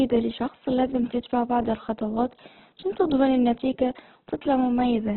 لشخص لازم تتبع بعض الخطوات عشان تضمن النتيجة تطلع مميذة